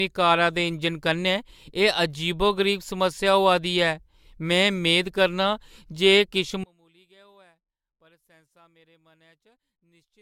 कारा दे इंजन कन्नै एह् अजीबो-गरीब समस्या होआ दी ऐ। में मेद करनां जे एह् किश ममूली गै होऐ, पर सैंसा मेरे मनै च निश्चत